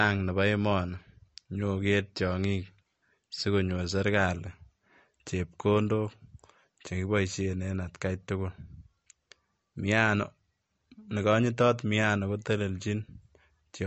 ,sang nebo emoni nyokoker tiongik sikonyor serkali chepkondok chekiboisien en atkaitugul Miano, negonyitot Miano koteleljin